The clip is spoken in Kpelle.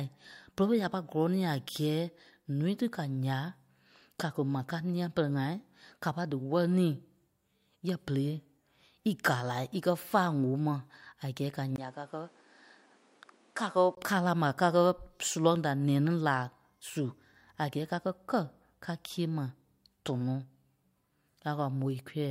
bere ɓé ya pâi gɔ́lɔŋ ni a gɛ́ɛ ǹúui tí ka ǹyaa ka kɛ̀ mà ká nîa pɛlɛɛ ŋai ka pâi dí wɛ́liŋ ni, yɛ̂ɛ berei í gàa lai íkɛ fàa ŋ̀óo ma a gɛ́ɛ ka ǹyaa ká kɛ́- ká kɛ́ káa la ma ká kɛ́ surɔ̂ŋ da nɛnî laa su, a gɛ́ɛ kɛ́ kɛ̂ ká kîe ma tɔnɔɔ. Ǹya ɓé kwa môi kûɛi